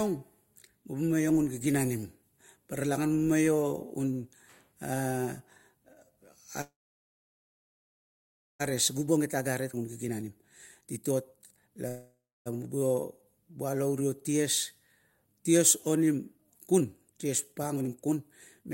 ba mumaiong ungiginanim. Pa talagan mumaio un a, are sagubuong agarit un giginanim. Titot la bubuo bualo irio ties, ties onim kun, ties pang kun onim